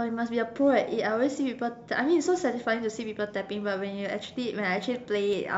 you must be a Pro at it I always see people I mean it's so satisfying to see people tapping but when you are actually when I actually play it I